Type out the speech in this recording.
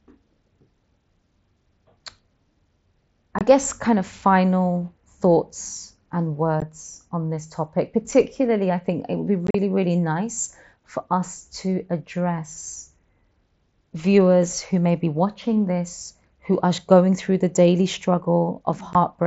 I guess kind of final thoughts and words on this topic. Particularly, I think it would be really, really nice for us to address viewers who may be watching this who are going through the daily struggle of heartbreak,